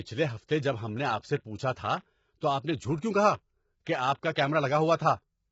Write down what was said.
پچھلے ہفتے جب ہم نے آپ سے پوچھا تھا تو آپ نے جھوٹ کیوں کہا کہ آپ کا کیمرا لگا ہوا تھا؟